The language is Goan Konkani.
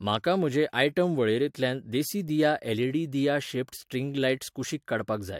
म्हाका म्हजे आयटम वळेरेंतल्यान देसिदिया एल.ई.डी. दिया शेप्ड स्ट्रिंग लायट्स कुशीक काडपाक जाय.